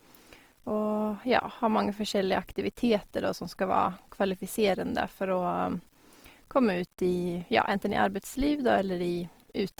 Og, ja, ha mange forskjellige aktiviteter, da, som skal være kvalifiserende for å komme ut i, ja, enten i arbeidsliv, da, eller i